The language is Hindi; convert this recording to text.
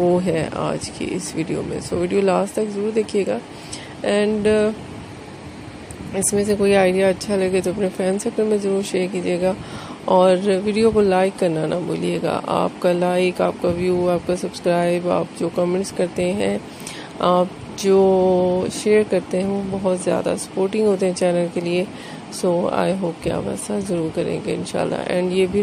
वो है आज की इस वीडियो में सो so, वीडियो लास्ट तक ज़रूर देखिएगा एंड इसमें से कोई आइडिया अच्छा लगे तो अपने फ्रेंड सर्कल में ज़रूर शेयर कीजिएगा और वीडियो को लाइक करना ना भूलिएगा आपका लाइक आपका व्यू आपका सब्सक्राइब आप जो कमेंट्स करते हैं आप जो शेयर करते हैं वो बहुत ज़्यादा सपोर्टिंग होते हैं चैनल के लिए सो आई होप कि आप ऐसा ज़रूर करेंगे इन एंड ये भी